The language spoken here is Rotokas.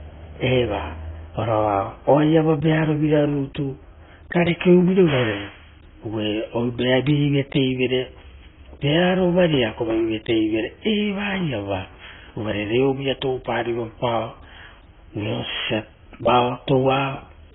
eva, oaiava vearovira rutu karekeuviruvere, uva vi vatei vere vearova riakova evaiava, uvare reou vuia toupariropa vo osio sa va toua